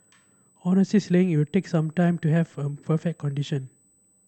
it will take some time to have a condition